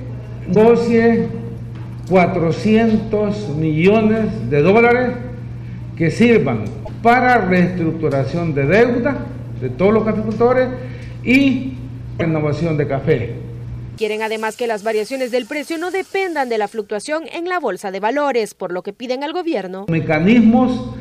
negocie 400 millones de dólares que sirvan para reestructuración de deuda de todos los caficultores y renovación de café. Quieren además que las variaciones del precio no dependan de la fluctuación en la bolsa de valores, por lo que piden al gobierno mecanismos